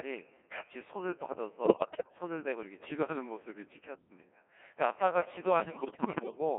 딸이 같이 손을 뻗어서 손을 대고 이렇게 기도하는 모습이 찍혔습니다. 그 아빠가 기도하는 모습을 보고